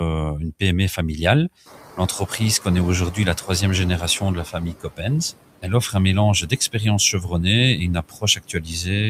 une PME familiale. L'entreprise connaît aujourd'hui la troisième génération de la famille Coppens. Elle offre un mélange d'expériences chevronnées et une approche actualisée aux